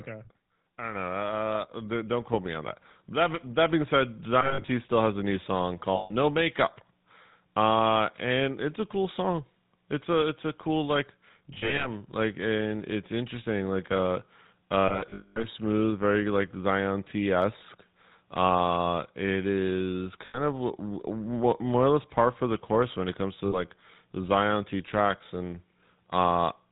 Know. I don't know. Uh, uh don't quote me on that. That that being said, Zion T still has a new song called "No Makeup," uh, and it's a cool song. It's a it's a cool like jam like and it's interesting like uh uh it's very smooth very like Zion T esque. Uh, it is kind of w- w- more or less par for the course when it comes to like Zion T tracks, and uh,